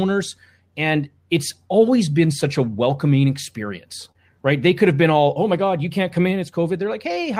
owners. And it's always been such a welcoming experience, right? They could have been all, oh my God, you can't come in. It's COVID. They're like, hey, how